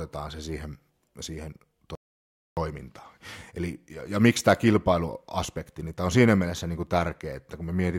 se siihen, siihen toimintaa. Eli, ja, ja miksi tämä kilpailuaspekti, niin tämä on siinä mielessä niin kuin tärkeä, että kun me